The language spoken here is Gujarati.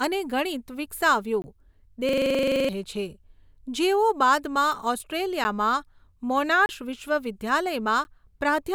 અને ગણિત વિકસાવ્યું, કહે છે, જેઓ બાદમાં ઑસ્ટ્રેલિયામાં મોનાશ વિશ્વવિદ્યાલયમાં